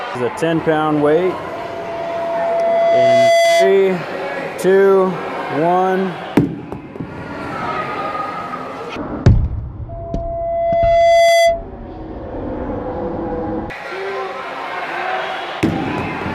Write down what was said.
is a 10 pound weight. In three, two, one.